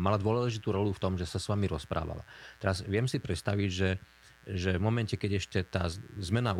mala dôležitú rolu v tom, že sa s vami rozprávala. Teraz viem si predstaviť, že že v momente, keď ešte tá zmena